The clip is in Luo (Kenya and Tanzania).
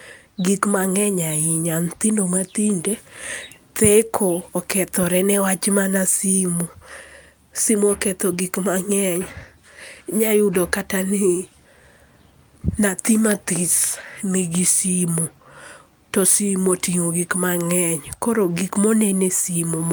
gik mang'eny ahinya, nyithindo matinde theko, okethore niwach mana simu. simu oketho gik mang'eny. Inyayudo kata ni nyathi mathis nigi simu, to simu oting'o gik mang'eny, koro gik monego e simo